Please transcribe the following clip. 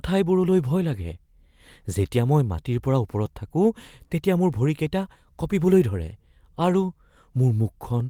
ঠাইবোৰলৈ ভয় লাগে। যেতিয়া মই মাটিৰ পৰা ওপৰত থাকোঁ তেতিয়া মোৰ ভৰিকেইটা কঁপিবলৈ ধৰে আৰু মোৰ মুখখন